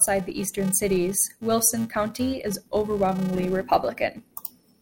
outside the eastern cities, Wilson County is overwhelmingly Republican.